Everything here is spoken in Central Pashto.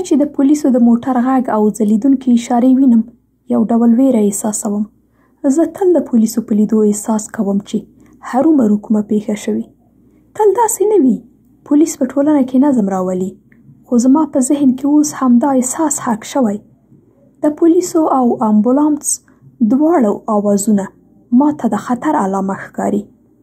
چې د پولیسو د موټر غږ او ځلېدونکې اشارې وینم یو ډول وېره احساسوم. زه تل د پولیسو په لیدو احساس کوم چې هرو مرو کومه پېښه شوې. تل داسې نه وي. پولیس په ټولنه کې نظم را ولي خو زما په ذهن کې اوس همدا احساس حک شوی. د پولیسو او امبولانس دواړو آوازونه ماته د خطر علامه ښکاري.